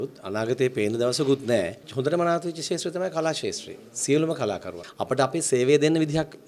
අනාගතේ පේන දවසකුත් නැහැ. හොඳටම නාතුච්ච ශාස්ත්‍රය තමයි කලා ශාස්ත්‍රය. සියලුම කලාකරුවා. අපිට අපේ සේවය දෙන්න විදිහක්